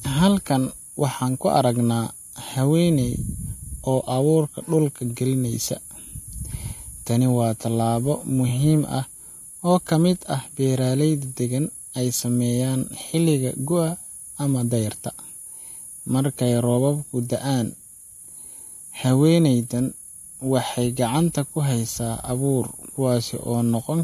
Halkan waxaan ku aragnaa haweeney oo abuurka dhulka gelinaysa. Tani waa tallaabo muhiim ah oo ka mid ah beeraleyda deegaanka ay sameeyaan xilliga gu’ga ama dayrta, markay roobabku da’aan. Haweeneydan waxay gacanta ku haysaa abuur kuwaas oo noqon